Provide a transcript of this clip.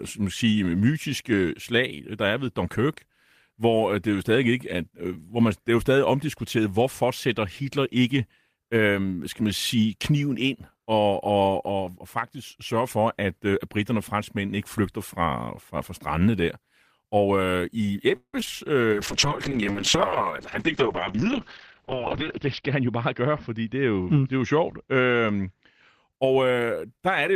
som sige, mytiske slag, der er ved Dunkirk, hvor øh, det jo stadig ikke at, øh, hvor man, det er jo stadig omdiskuteret, hvorfor sætter Hitler ikke øh, skal man sige, kniven ind og, og, og, og faktisk sørge for, at, øh, at britterne og franskmændene ikke flygter fra, fra, fra strandene der. Og øh, i Ebbes øh, fortolkning, jamen så, eller han digter jo bare videre, og, og det, det skal han jo bare gøre, fordi det er jo, mm. det er jo sjovt. Øh, og øh, der er det